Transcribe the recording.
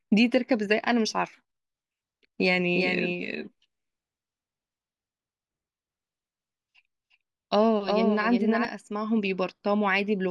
دي تركب ازاي انا مش عارفه يعني اه يعني انا عندي ان انا اسمعهم بيبرطموا عادي